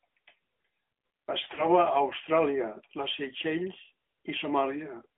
Es troba a Austràlia, les Seychelles i Somàlia.